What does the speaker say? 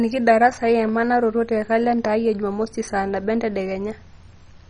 darasa ai emanaroto tee kalenda ai ee jumamosi saa nabo entedekenya